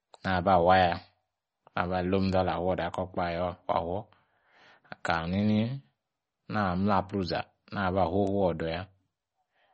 naba waya haba com windola afuodor aki okpashe or, wa fu. Akalianini naable apruza, na ba fo flodor ya.